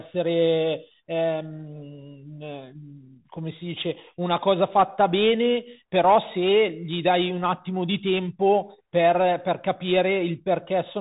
essere, ehm, eh, come si dice, una cosa fatta bene, però se gli dai un attimo di tempo per per capire il perché sono